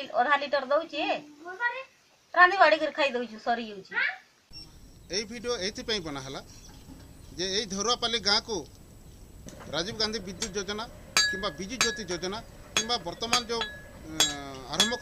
आधा लीटर दउछि रानी वाडी कर खाई दउछि सरी जउछि एई वीडियो एति पई बना हला जे एई धरुआपाली गां को राजीव गांधी विद्युत योजना किंबा बिजु ज्योति योजना किंबा वर्तमान जो आरंभ